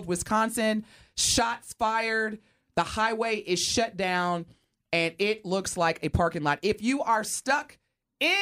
Wisconsin. Shots fired. The highway is shut down and it looks like a parking lot. If you are stuck